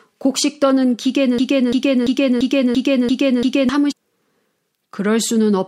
곡식 떠는 기계는 삼으시기 그럴 수는